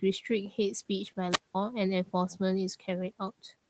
restrict hate speech by law and enforcement is carried out